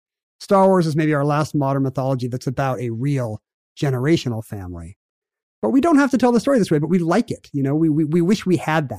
Star Wars is maybe our last modern mythology that's about a real generational family. But we don't have to tell the story this way, but we like it. You know, we, we, we wish we had